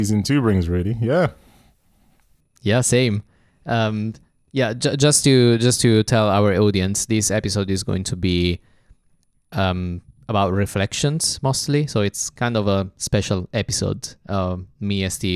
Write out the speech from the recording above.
season two brings. Really, yeah. Yeah, same. Um, yeah, j- just to just to tell our audience, this episode is going to be um, about reflections mostly. So it's kind of a special episode. Um, me and Steve